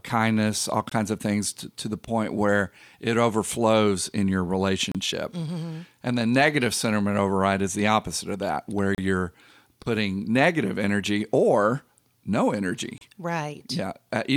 kindness, all kinds of things to, to, the point where it overflows in your relationship. Mm-hmm. And then negative sentiment override is the opposite of that, where you're putting negative energy or no energy. Right. Yeah. Uh,